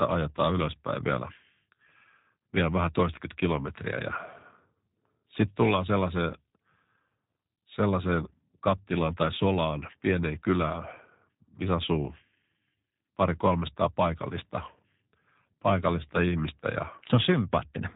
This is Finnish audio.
ajetaan ylöspäin vielä, vielä vähän toistakymmentä kilometriä ja sitten tullaan sellaiseen, sellaiseen kattilaan tai solaan, pieneen kylään, missä asuu pari kolmesta paikallista, paikallista ihmistä. Ja se on sympaattinen.